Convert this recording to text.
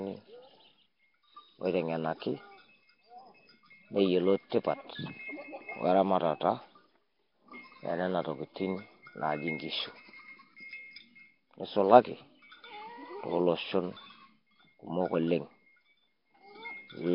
oiteng'enaki neyiolou tipat, we ramatata enenana tokitin naaji nkishu nisulaki too loshon kumok oleng